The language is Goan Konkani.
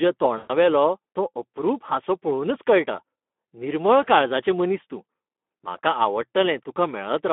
तोंडावेलो तो अप्रूप हांसो पळोवनच कळटा, निर्मळ काळजाचें मनीस तूं, म्हाका आवडटलें तुका मेळत